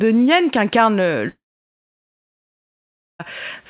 Donnie Yen qu'incarne le, le,